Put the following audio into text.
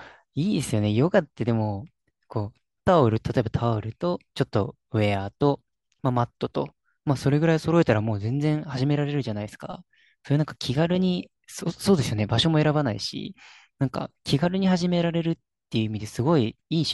いいですよね。ヨガってでも、こう、タオル、例えばタオルと、ちょっとウェアと、まあ、マットと、まあ、それぐらい揃えたらもう全然始められるじゃないですか。そういうなんか気軽に、そ、そうですよね。場所も選ばないし、なんか気軽に始められるっていう意味ですごいいい趣